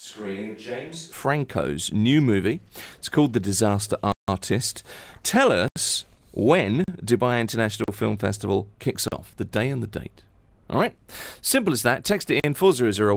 screening of James Franco's new movie. It's called The Disaster Artist. Tell us when Dubai International Film Festival kicks off, the day and the date. All right. Simple as that. Text it in 4001,